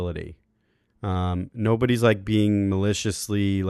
Um, nobody's like being maliciously